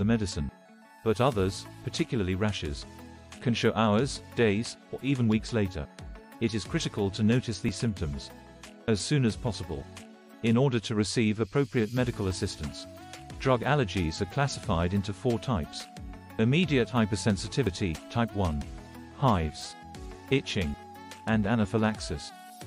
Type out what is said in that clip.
the medicine. But others, particularly rashes, can show hours, days, or even weeks later. It is critical to notice these symptoms as soon as possible in order to receive appropriate medical assistance. Drug allergies are classified into four types. Immediate hypersensitivity, type 1. Hives, itching, and anaphylaxis